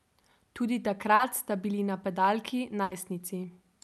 Tudi takrat sta bili napadalki najstnici.